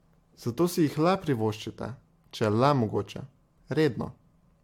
Zato si jih le privoščite, če je le mogoče, redno.